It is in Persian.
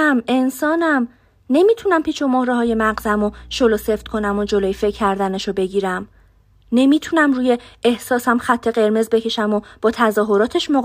انسانم نمیتونم پیچ و مهره های مغزم و شل و سفت کنم و جلوی فکر کردنشو بگیرم نمیتونم روی احساسم خط قرمز بکشم و با تظاهراتش